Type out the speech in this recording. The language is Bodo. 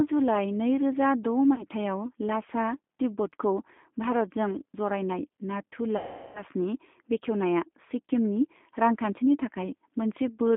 जुलाइ नैरोजा द' मायथायाव लासा, तिब्बतखौ भारतजों जरायनाय नाथु पासनि बेखेवनाया सिक्किमनि रांखान्थिनि थाखाय मोनसे बोर